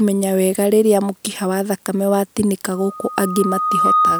kũmenya wega rĩrĩa mũkiha wa thakame watinĩka gũkũ angĩ matihotaga